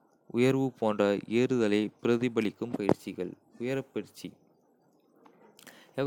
உயர்வு போன்ற ஏறுதலைப் பிரதிபலிக்கும் பயிற்சிகள். உயரப் பயிற்சி